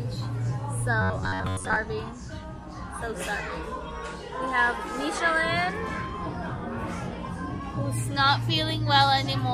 so I am starving. So starving. We have Michelin, who's not feeling well anymore.